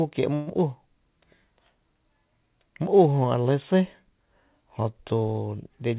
kiee’ my ú, my ú jö re lɇ sý jö to lla